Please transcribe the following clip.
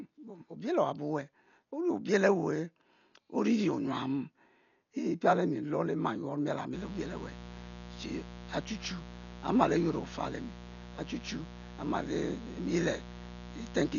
obiel owabo weh ori obiel aweh ori ri oyuam yi epiale mmale mma yuor nuel ami le obiel aweh che achu-chu amal ayuorr le ofa lemi achu chu e e mile item-ki